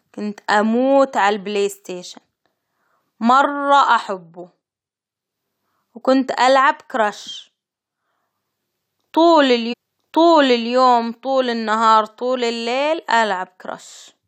كنت أموت على البلايستيشن مرة أحبه، وكنت العب كراش، طول اليوم طول النهار طول الليل العب كراش،